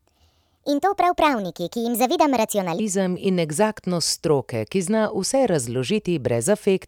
In to prav pravniki, ki jim zavidam racionalizem in eksaktnost stroke, ki zna vse razložiti brez afekta